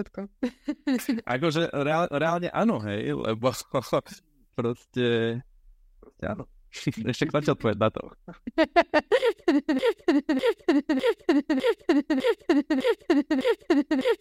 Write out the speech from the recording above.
všetko. akože reál, reálne áno, hej, lebo proste, proste áno. Ešte kvača odpoveď na to.